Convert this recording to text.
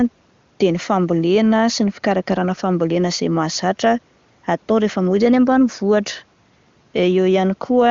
de ny fambolena sy ny fikarakarana ny fambolena izay mahazatra atao rehefa mody any am-banivohitra, de eo ihany koa